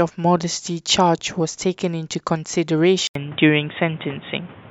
of modesty charge was taken into consideration during sentencing